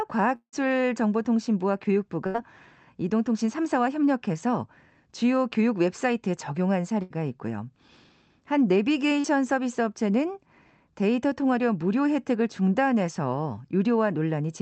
과학기술정보통신부와 교육부가 이동통신 3사와 협력해서 주요 교육 웹사이트에 적용한 사례가 있고요. 한 내비게이션 서비스 업체는 데이터 통화료 무료 혜택을 중단해서 유료화 논란이